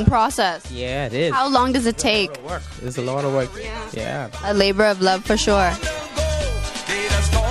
process. Yeah, it is. How long does it take? It's a lot of work. It's a lot of work. Yeah. yeah. A labor of love for sure.